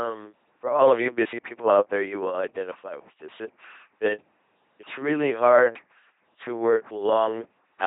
um, for all of you busy people out there, you will identify with this it, that it's really hard to work long